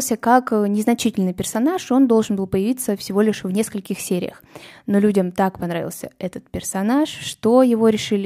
как э, незначительный персонаж, он должен был появиться всего лишь в нескольких сериях. Но людям так понравился этот персонаж, что его решили